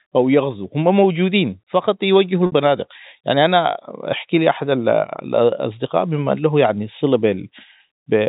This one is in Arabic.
او يغزو هم موجودين فقط يوجهوا البنادق يعني انا احكي لي احد الاصدقاء بما له يعني صله بال